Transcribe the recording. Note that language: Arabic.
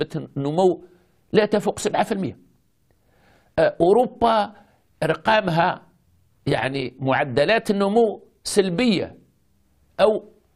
نسبة نمو لا تفوق 7% آه، أوروبا أرقامها يعني معدلات النمو سلبية أو